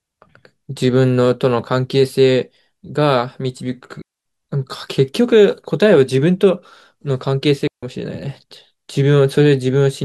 自分のとの関係性が導く。なんか結局答えは自分との関係性もしれないね。自分を、それで自分を信